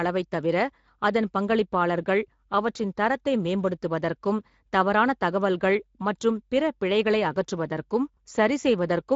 அளவைத் தவிர, அதன் பங்களிப்பாளர்கள் அவற்றின் தரத்தை மேம்படுத்துவதற்கும், தவறான தகவல்கள் மற்றும் பிற பிழைகளை அகற்றுவதற்கும் சரிசெய்வதற்கும்